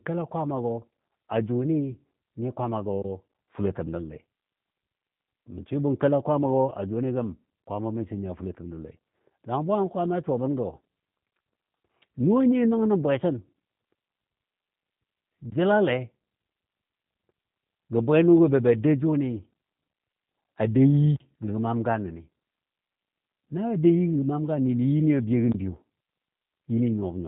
kela Kwaamagɔ a jʊni ni Kwaamagɔ fulotəm nəllei. Mə swɨbɔ n kela Kwaamagɔ a jʊni gəm Kwaama mi nya fulotəm nəlle. Langən bwangən Kwaamai a suwa bən gɔ nuwoni nəngnə bwesən jəlale gɔ bwenʊgɔ be ba dou jʊni a dou yii gəgə maam gan nəni. Na dou yii gəgɔ maam gan nəni yii ni biyo gən biyo, yii ni nyuwa. gə nyuwa